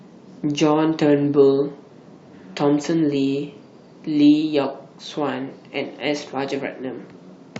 John Turnbull Thomson Lee Lee Yock Suan and S Rajaratnam